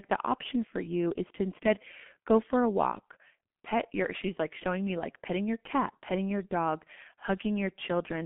like, the option for you is to instead go for a walk. Pet your, she's like showing me like petting your cat, petting your dog, hugging your children,